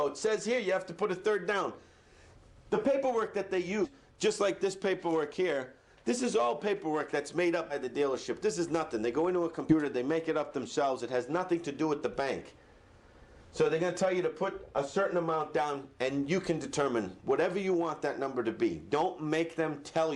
it says here you have to put a third down. The paperwork that they use, just like this paperwork here, this is all paperwork that's made up the dealership. This is nothing. They go into a computer, they make it up themselves. It has nothing to do with the bank. So they're going to tell you to put a certain amount down and you can determine whatever you want that number to be. Don't make them tell